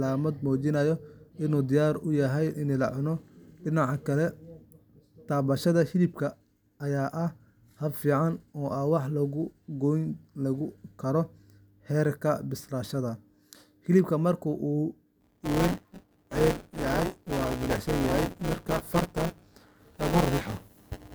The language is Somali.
calaamad muujinaysa inuu diyaar u yahay in la cuno. Dhinaca kale, taabashada hilibka ayaa ah hab fiican oo aan wax lagu goyn lagu ogaan karo heerka bislaanshaha. Hilibka marka uu weli ceyriin yahay waa jilicsan yahay marka farta lagu riixo,